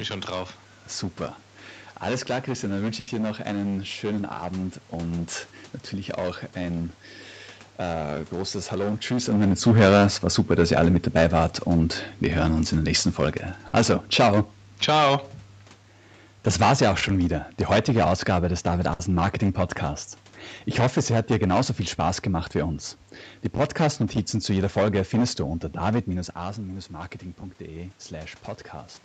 mich schon drauf. Super. Alles klar, Christian. Dann wünsche ich dir noch einen schönen Abend und natürlich auch ein äh, großes Hallo und Tschüss an meine Zuhörer. Es war super, dass ihr alle mit dabei wart und wir hören uns in der nächsten Folge. Also, ciao. Ciao. Das war's ja auch schon wieder, die heutige Ausgabe des David Asen Marketing Podcasts. Ich hoffe, sie hat dir genauso viel Spaß gemacht wie uns. Die Podcast-Notizen zu jeder Folge findest du unter david-asen-marketing.de slash podcast.